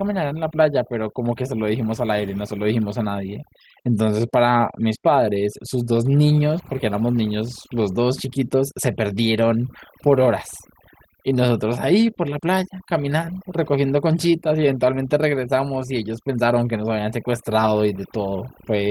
caminar en la playa, pero como que se lo dijimos al aire, no se lo dijimos a nadie. Entonces, para mis padres, sus dos niños, porque éramos niños los dos chiquitos, se perdieron por horas. Y nosotros ahí por la playa, caminando, recogiendo conchitas y eventualmente regresamos y ellos pensaron que nos habían secuestrado y de todo. Fue